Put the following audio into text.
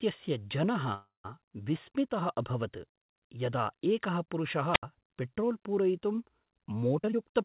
इत्यस्य जनः विस्मितः अभवत् यदा एकः पुरुषः पेट्रोल्पूरयितुं मोटर्युक्तप्रेङ्खया